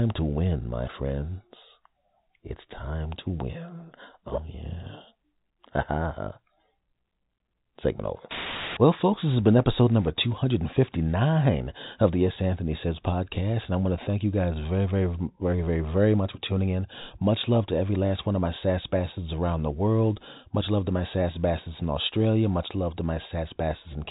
to win, my friends. It's time to win. Oh, yeah. Ha ha. Segment over. Well, folks, this has been episode number 259 of the S. Anthony Says podcast, and I want to thank you guys very, very, very, very, very much for tuning in. Much love to every last one of my sass bastards around the world. Much love to my sass bastards in Australia. Much love to my sass bastards in